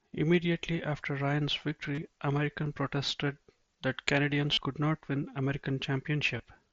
Immediately after Ryan's victory, Americans protested that Canadians could not win an American championship.